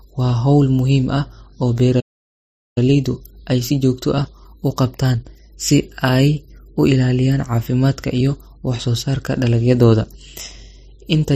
waa hawl muhiim ah oo beeraleydu ay si joogto ah u qabtaan si ay u ilaaliyaan caafimaadka iyo wax-soosaarka dalagyadooda. Inta